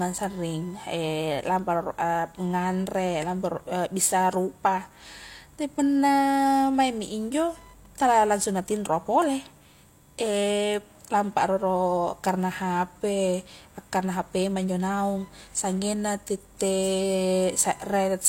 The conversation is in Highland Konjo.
sarring lampa a rolo anganre, lampa rolo akbissa rupa, te punna maing mi injo, tala langsung na tinro a pole, lampa a roro karena hp, akkarena hp i ma injo naung, sanggenna tette sekre, tette